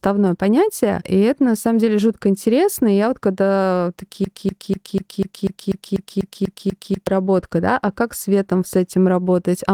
понятие, и это на самом деле жутко интересно. И я вот когда такие доработка, да, а как светом с этим работать?